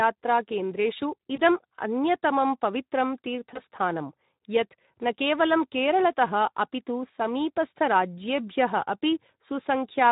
तीर्थयात्राकेन्द्रेषु इदम् अन्यतमम् पवित्रं तीर्थस्थानं, यत् न केवलं केरळतः अपितु समीपस्थराज्येभ्यः अपि सुसंख्याकान्